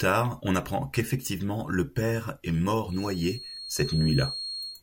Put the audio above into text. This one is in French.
tard, on apprend qu’effectivement le père est mort noyé cette nuit-là.